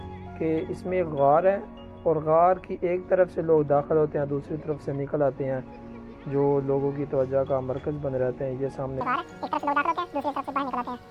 कि इसमें एक गार है और गार की एक तरफ से लोग दाखिल होते हैं दूसरी तरफ से निकल आते हैं जो लोगों की तोजह का मरकज़ बन रहते हैं ये सामने गार है एक तरफ से लोग दाखिल होते हैं दूसरी तरफ से बाहर निकल आते हैं